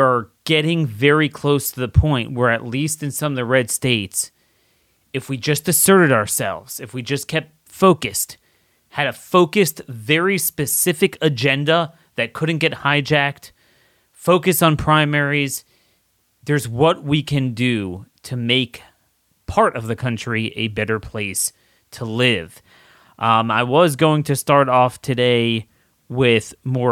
are getting very close to the point where, at least in some of the red states, if we just asserted ourselves, if we just kept focused, had a focused, very specific agenda that couldn't get hijacked, focus on primaries there's what we can do to make part of the country a better place to live. Um, I was going to start off today with more